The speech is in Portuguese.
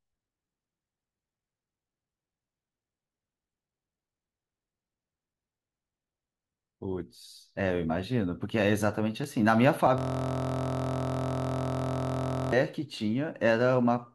Putz, é, eu imagino, porque é exatamente assim. Na minha fábrica, mulher que tinha era uma,